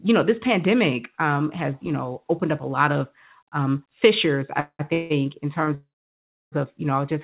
you know, this pandemic um, has you know opened up a lot of um, fissures, I think, in terms of, you know, just